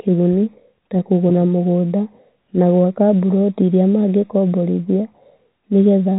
kĩguni, ta kũgũra mũgũnda na gwaka mburoti iria mangĩkomborithia, nĩgetha